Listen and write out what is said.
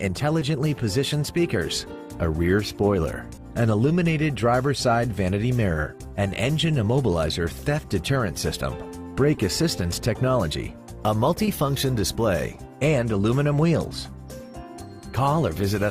intelligently positioned speakers, a rear spoiler, an illuminated driver-side vanity mirror, an engine immobilizer theft deterrent system, brake assistance technology, a multi-function display, and aluminum wheels. Call or visit